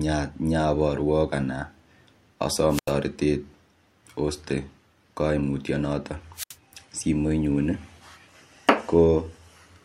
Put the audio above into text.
nyaporwok ana asom toretet oiste koimutio notok simoit nyu ko